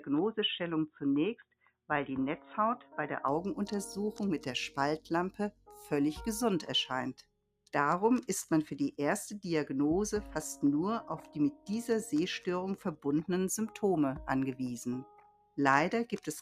Diagnosestellung zunächst, weil die Netzhaut bei der Augenuntersuchung mit der Spaltlampe völlig gesund erscheint. Darum ist man für die erste Diagnose fast nur auf die mit dieser Sehstörung verbundenen Symptome angewiesen. Leider gibt es